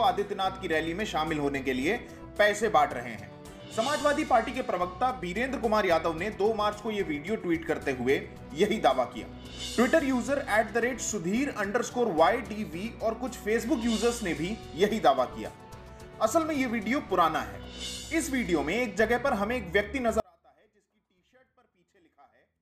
आदित्यनाथ की रैली में शामिल होने के लिए पैसे बांट रहे हैं समाजवादी पार्टी के प्रवक्ता बीरेंद्र कुमार यादव ने 2 मार्च को यह वीडियो ट्वीट करते हुए यही दावा किया Twitter user at the rate Sudhir under score Y V और कुछ फेसबुक यूजर्स ने भी यही दावा किया असल में ये वीडियो पुराना है इस वीडियो में एक जगह पर हमें एक व्यक्ति नजर